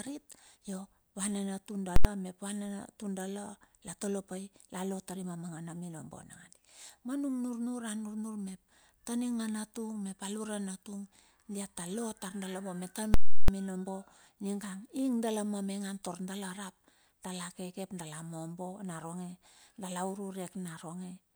narit, io vananatu dala mep vananatu dala la tolo pai, la lotari ma mangana minobo nangadi. Ma nung nurnur a nurnur mep, ta ninga natum mep a lura natum dia ta lo tar dala vua me ta minobo ningang ingdala mamaingan tor dala rap, dala keke ap dala mombo naronge. Dala ururek na ronge,